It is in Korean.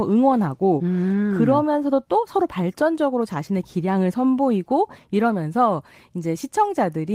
응원하고 음. 그러면서도 또 서로 발전적으로 자신의 기량을 선보이고 이러면서 이제 시청자들이